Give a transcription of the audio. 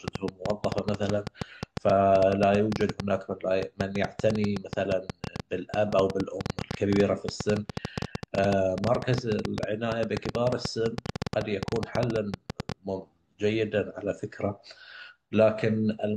وزوجته موظفة مثلا فلا يوجد هناك من لا ي- من يعتني مثلا بالأب أو بالأم الكبيرة في السن آه، مركز العناية بكبار السن قد يكون حلا مم- جيدا على فكرة لكن